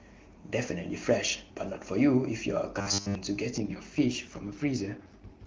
definitely fresh but not for you if you're accustomed to getting your fish from A freezer